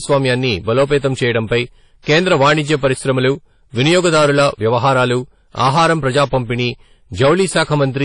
భాగస్వామ్యాన్ని బలోపేతం చేయడంపై కేంద్ర వాణిజ్య పరిశ్రమలు, వినియోగదారుల వ్యవహారాలు, ఆహారం ప్రజాపంపిణీ, జౌళిశాఖ మంత్రి